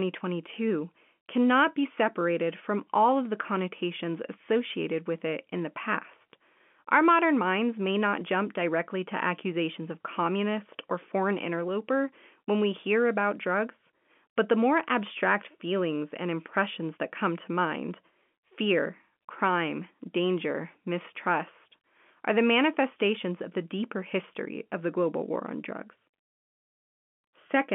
2022 cannot be separated from all of the connotations associated with it in the past. Our modern minds may not jump directly to accusations of communist or foreign interloper when we hear about drugs, but the more abstract feelings and impressions that come to mind fear, crime, danger, mistrust are the manifestations of the deeper history of the global war on drugs. Second,